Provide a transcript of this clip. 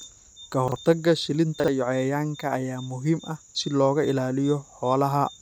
Ka-hortagga shilinta iyo cayayaanka ayaa muhiim ah si looga ilaaliyo xoolaha